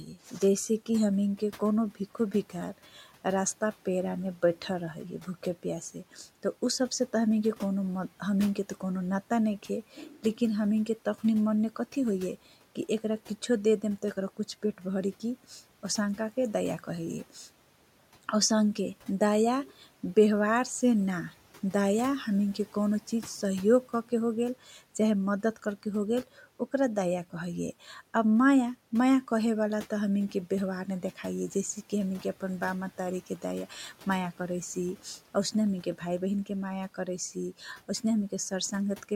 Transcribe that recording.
जैसेकी हामी के कनोभिको भिखार मे रास्ता पेरामे बैठल रहिए भुखे प्यासे उ सब से हामी के कौनो नाता नैखे लेकिन हामी के तखुनी मनमे कथी होए एकारा कुछो देदेम त पेट भरि कि औसानका के दाया कहैए औसन के दाया व्यवहारमा दाया हामी के कौनो चिज सहयोग कके हो गेल चाहिँ मद्दत कर्के होगे ओकरा दाया कहैसी माया कहेवाला त हामी के व्यवहार मे देखाइए। जैसेकी अपन बाप मतारी के माया करैसी औसने हामी के भाइ बहिन के माया करैसी औसने हामी के सरसँग तिया